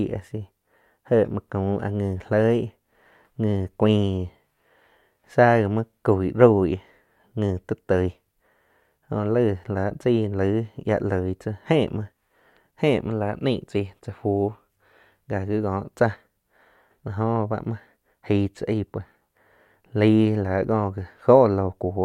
áh si jéh muó caum áh ngi loig nji cuaín tsa gi muoh. Coig roig nji tó toig jo lai la chaig la tia loig chii je muo la neig tzaih cha fú ká gíh kó tzá la jo báh muo aig tzá aig pues, laig la ko ká jóh loh kúo